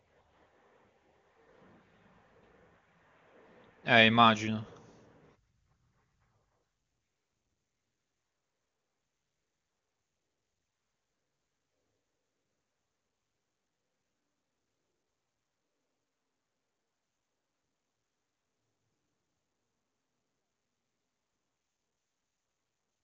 Eh, immagino.